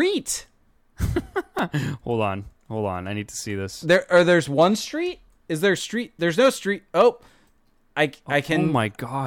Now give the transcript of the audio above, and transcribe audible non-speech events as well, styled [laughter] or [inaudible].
street. [laughs] hold on, hold on. I need to see this. There, or there's one street. Is there street? There's no street. Oh, I I can. Oh my god,